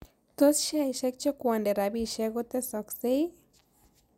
Tos' sheaiisiek chekwoondee rabisiek kotessaksek ii